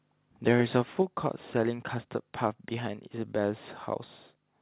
there is a food court selling Custard Puff behind Izabelle's house